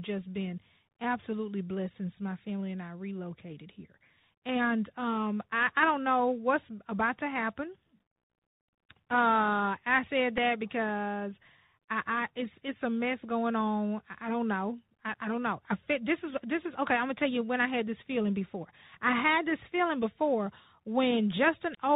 just been absolutely blessed since my family and I relocated here. And um, I, I don't know what's about to happen. Uh, I said that because I, I it's it's a mess going on. I don't know. I, I don't know. I fit. This is this is okay. I'm gonna tell you when I had this feeling before. I had this feeling before when Justin